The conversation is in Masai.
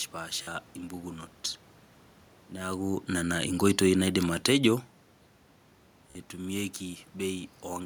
napashpasha impukunot ,neeku nena inkoitoi naidim atejo etumieki bei